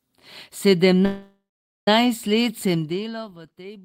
Sedemnajst let sem delal v tej